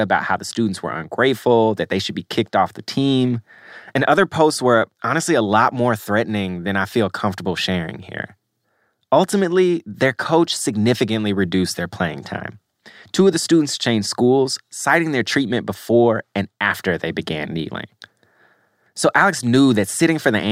about how the students were ungrateful, that they should be kicked off the team. And other posts were honestly a lot more threatening than I feel comfortable sharing here. Ultimately, their coach significantly reduced their playing time. Two of the students changed schools, citing their treatment before and after they began kneeling. So Alex knew that sitting for the